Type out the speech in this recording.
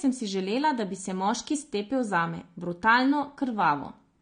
sem si želela, da bi se moški stepel zame, brutalno, krvavo.